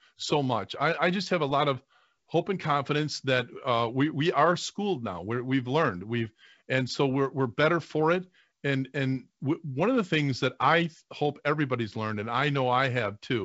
so much i i just have a lot of hope and confidence that uh we we are schooled now we we've learned we've and so we're we're better for it and and w- one of the things that I hope everybody's learned, and I know I have too,